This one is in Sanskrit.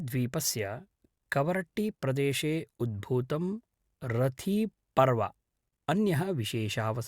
लक्षद्वीपस्य कवरट्टीप्रदेशे उद्भूतं रथीब्पर्व अन्यः विशेषावसरः